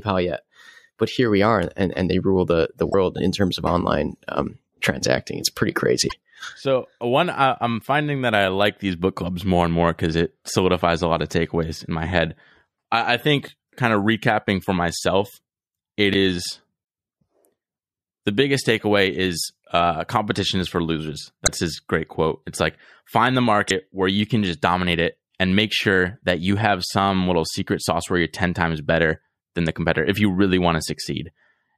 PayPal yet. But here we are, and, and they rule the the world in terms of online um, transacting. It's pretty crazy. So one, I, am finding that I like these book clubs more and more because it solidifies a lot of takeaways in my head. I, I think, kind of recapping for myself, it is the biggest takeaway is uh, competition is for losers. That's his great quote. It's like find the market where you can just dominate it and make sure that you have some little secret sauce where you're ten times better than the competitor if you really want to succeed.